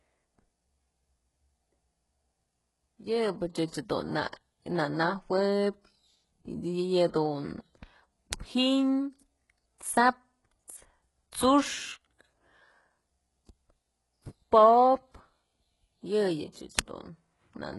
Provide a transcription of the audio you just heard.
Yë bëch ëch dun na najueb yëdun giñ, tsa'aps, tsu'uxk, pop yëyëch ëch dun na